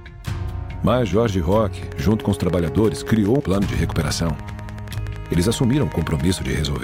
Mas Jorge Roque, junto com os trabalhadores, criou plano de recuperação. Eles assumiram o compromisso de resolver.